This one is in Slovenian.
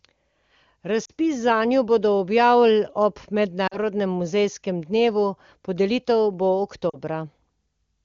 Razpis zanju bodo objavili ob mednarodnem muzejskem dnevu, podelitev bo oktobra.